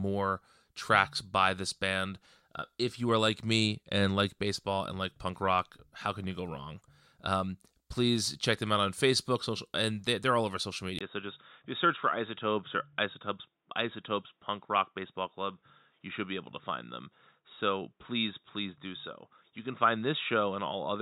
more tracks by this band. Uh, if you are like me and like baseball and like punk rock, how can you go wrong? Um, please check them out on Facebook, social, and they, are all over social media. So just if you search for Isotopes or Isotopes Isotopes Punk Rock Baseball Club, you should be able to find them. So please, please do so. You can find this show and all